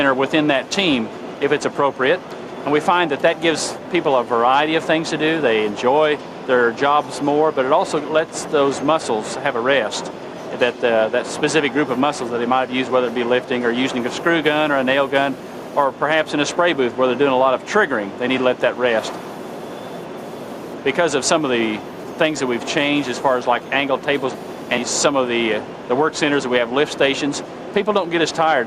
center within that team if it's appropriate. And we find that that gives people a variety of things to do. They enjoy their jobs more, but it also lets those muscles have a rest. That, uh, that specific group of muscles that they might have used, whether it be lifting or using a screw gun or a nail gun, or perhaps in a spray booth where they're doing a lot of triggering, they need to let that rest because of some of the things that we've changed as far as like angled tables and some of the, uh, the work centers that we have lift stations, people don't get as tired